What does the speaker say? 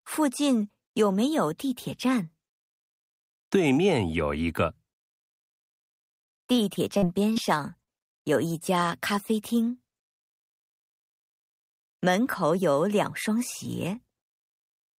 附近有没有地铁站？对面有一个。地铁站边上有一家咖啡厅。门口有两双鞋，